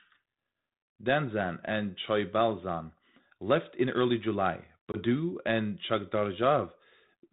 Danzan and Choibalsan left in early July, Bodoo and Chagdarjav